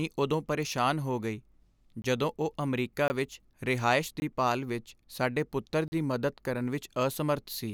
ਉਦੋਂ ਪਰੇਸ਼ਾਨ ਹੋ ਗਈ ਜਦੋਂ ਉਹ ਅਮਰੀਕਾ ਵਿੱਚ ਰਿਹਾਇਸ਼ ਦੀ ਭਾਲ ਵਿੱਚ ਸਾਡੇ ਪੁੱਤਰ ਦੀ ਮਦਦ ਕਰਨ ਵਿੱਚ ਅਸਮਰੱਥ ਸੀ।